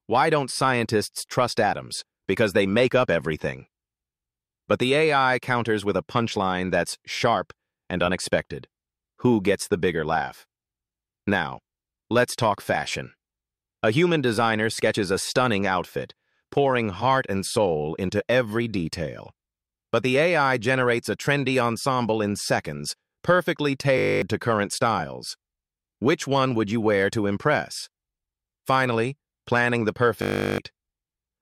Why don't scientists trust atoms? Because they make up everything. But the AI counters with a punchline that's sharp and unexpected. Who gets the bigger laugh? Now, let's talk fashion. A human designer sketches a stunning outfit pouring heart and soul into every detail. But the AI generates a trendy ensemble in seconds, perfectly tailored to current styles. Which one would you wear to impress? Finally, planning the perfect date.